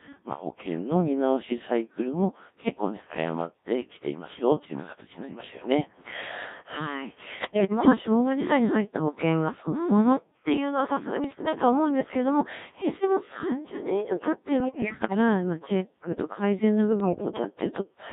まあ、保険の見直しサイクルも結構ね、早まってきていますよ、というような形になりましたよね。はい。で、まあ、昭和時代に入った保険がそのままっっていうのはさすがに少ないとは思うんですけども、平成も30年以上経ってるわけですから、まあ、チェックと改善の部分を怠ってると大